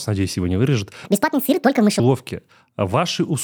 надеюсь, его не вырежет. Бесплатный сыр только в мышеловке. Ваши